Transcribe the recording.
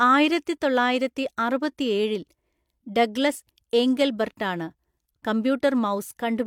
ആയിരത്തിതൊള്ളായിരത്തിഅറുപത്തിയേഴില്‍ Douglas ഏംഗൽബർട്ടാണ് computer mouse